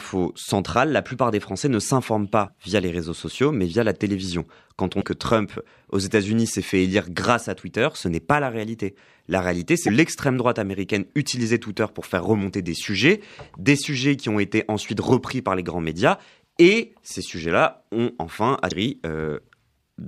info centrale, la plupart des Français ne s'informent pas via les réseaux sociaux, mais via la télévision. Quand on que Trump, aux États-Unis, s'est fait élire grâce à Twitter, ce n'est pas la réalité. La réalité, c'est l'extrême droite américaine utilisait Twitter pour faire remonter des sujets, des sujets qui ont été ensuite repris par les grands médias, et ces sujets-là ont enfin atterri, euh,